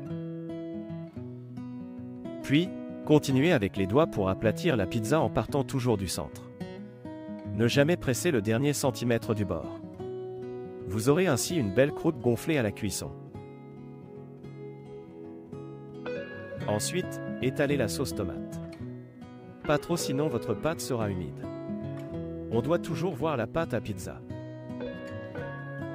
Puis, continuez avec les doigts pour aplatir la pizza en partant toujours du centre. Ne jamais presser le dernier centimètre du bord. Vous aurez ainsi une belle croûte gonflée à la cuisson. Ensuite, étalez la sauce tomate. Pas trop sinon votre pâte sera humide. On doit toujours voir la pâte à pizza.